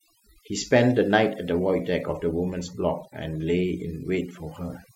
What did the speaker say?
he spent the night at the void deck of the woman's block and lay in wait for her